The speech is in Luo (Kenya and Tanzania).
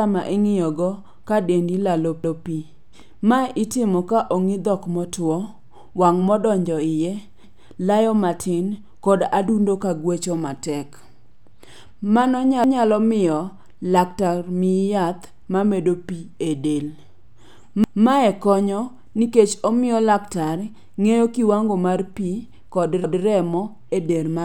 kama ing'iyogo ka dendi lalo pi. Ma itimo ka ong'i dhok motwo, wang' modonjo iye, layo matin, kod adundo ka gwecho matek. Mano nyalo miyo laktar miyi yath mamedo pi e del. Mae konyo nikech omiyo laktar ng'eyo kiwango mar pi kod remo e del mar